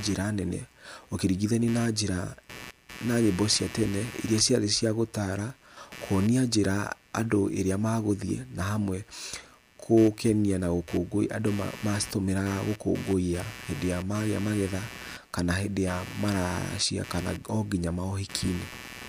njĩra nene ũkĩringithania na njĩra na nyĩmbo cia tene iria ciarĩ cia gũtara, kũonia njĩra andũ ĩrĩa magũthiĩ na hamwe kũukenia nagũkũngũĩra andũ macitũmagĩra gũkũngũiya hĩndĩ ya magĩa magetha kana hĩndĩ ya mararacia kana onginya maũhiki-inĩ.